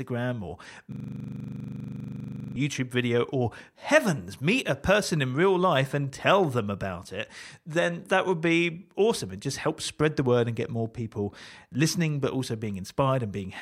Instagram, or YouTube video, or heavens, meet a person in real life and tell them about it, then that would be awesome. It just helps spread the word and get more people listening, but also being inspired and being